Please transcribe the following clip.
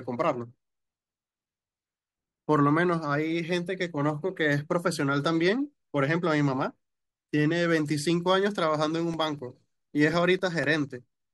comprarlo. Por lo menos hay gente que conozco que es profesional también, por ejemplo, a mi mamá tiene 25 años trabajando en un banco y es ahorita gerente